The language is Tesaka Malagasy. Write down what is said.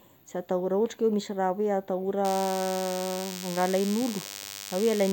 sy atahorana raha ohatry ka hoe misy raha atahora na alain'olo na oe alaigne